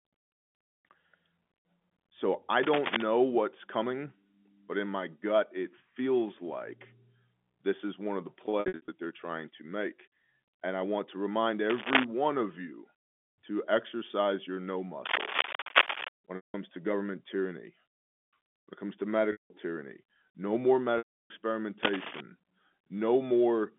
So I don't know what's coming, but in my gut, it feels like this is one of the plays that they're trying to make. And I want to remind every one of you to exercise your no muscle when comes to government tyranny, when it comes to medical tyranny. No more medical experimentation. No more